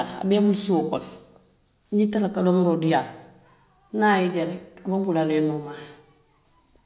a la, i bulu suo kono niŋ ite le ka domoroo dii a la, niŋ a ye i je rek a be bula la i nooma le.